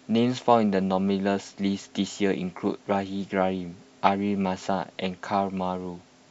names found in the nominees' list this year include Rahimah Rahim and Ka Perumal